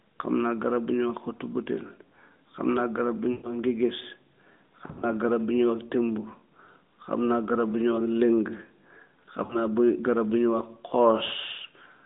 xam naa garab bu ñuy wax xott-butéel, xam naa garab bu ñuy wax ngigis, xam naa garab bu ñuy wax temb, xam naa garab bu ñuy wax lëng, xam naa bu garab bu ñuy wax xoos,